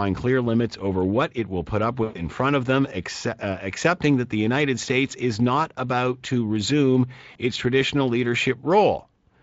drawing clear limits over what it will put up with front of them, accept, uh, accepting that the United States is not about to resume its traditional leadership role